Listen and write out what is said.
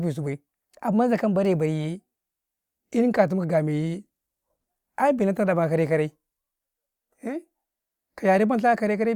ye, in katu mu ka ga may yee, ai fi ɗan nakau karai-karai ka yare man zaka